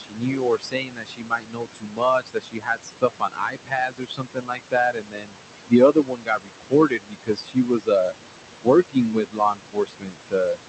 she knew or saying that she might know too much that she had stuff on ipads or something like that and then the other one got recorded because she was uh, working with law enforcement to